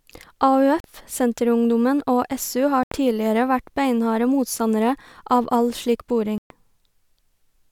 AUF, Senterungdommen og SU har tidligere vært beinharde motstandere av all slik boring.